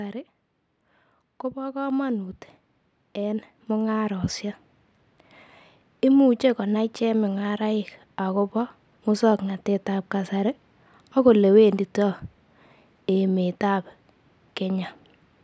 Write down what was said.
kasari kobo komonut en mungarosiek, imuche knai chemung'araik agobo muswoknatet ab kasari ak ole wendito emet ab Kenya